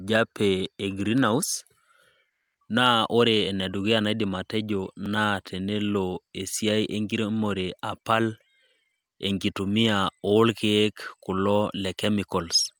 enkijape e green house, naa ore ene dukuya naidim atejo naa tenelo esiai enkiremore apal enkitumiya oo ilkeek kulo le cheicals